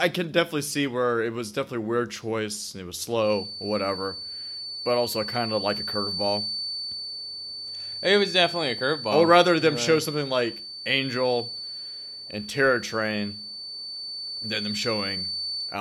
I can definitely see where it was definitely a weird choice and it was slow or whatever, but also kind of like a curveball. It was definitely a curveball. I'd oh, rather them right. show something like Angel and Terror Train than them showing I